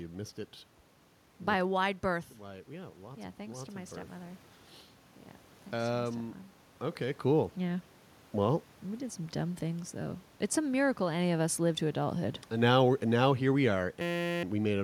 you missed it by a wide berth. Like yeah, lots. Yeah, thanks of, lots to my stepmother. Yeah, thanks um, to my um, stepmom. Okay, cool. Yeah. Well, we did some dumb things though. It's a miracle any of us live to adulthood. And now, and now here we are, and we made it